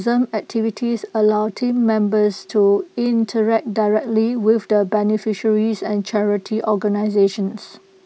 activities allow Team Members to interact directly with the beneficiaries and charity organisations